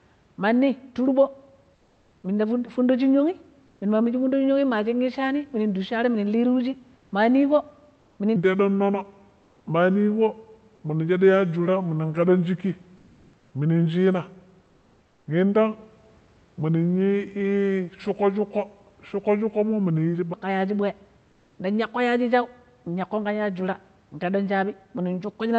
manni turbomida fundo shin yohgn ma shin ichinii minu duccho are minu lii ti wuci ma niƙo minu teɗon noono ma niƙo minu shadu yashi jura minun kedon shikkiminun chinaa, yintang minu yi shukko-shukko, shukko-shukkommo minuyishi ka yashi bwe, ndang yakko yashi bwe yankon kan yashi jura kedon shabi nshukkishina